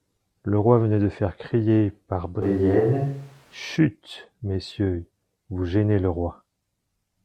Le roi venait de faire crier par Brienne : Chut ! messieurs, vous gênez le roi.